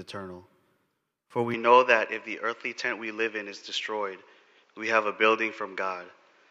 eternal. For we know that if the earthly tent we live in is destroyed, we have a building from God,